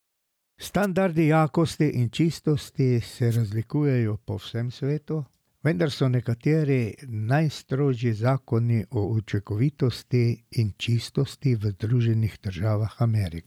Standardi jakosti in čistosti se razlikujejo po vsem svetu, vendar so nekateri najstrožji zakoni o učinkovitosti in čistosti v Združenih državah Amerike.